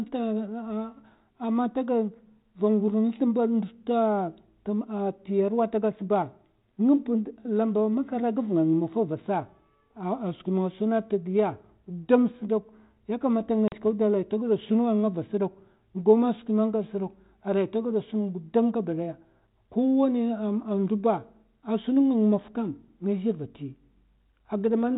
ba. ndo nduh na yerwa ata gaɓ sa, ɓakwa lamba makara skwi man nga suna ata tagiya, tagaɓa sun nga anga avasa, ko wani ndo ba asun nga anga maffa nga maffa nga a zhe avati, agide man